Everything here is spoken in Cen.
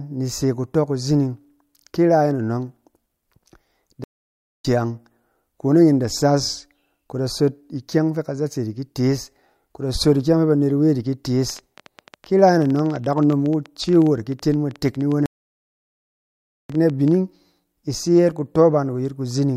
ni ise kutɔ kuzining. Ki ira yin anɔng ida tyang. Kuweneng yin da saas ku da sot ikyɛng fɛ kazatse diki tees. Ku da sot kyɛng fɛ banet awe diki tees. Ki ina yin anɔng adakunom iwu ice wu ada kidi te yin mo itek ni weneng ni abining ise yɛɛt kutɔ ba ni yet kuzining,